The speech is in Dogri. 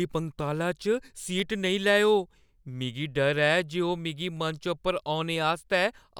पंगताला च सीट नेईं लैओ। मिगी डर ऐ जे ओह् मिगी मंच पर औने आस्तै